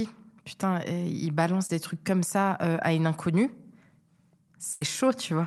putain, euh, il balance des trucs comme ça à une inconnue. C'est chaud, tu vois,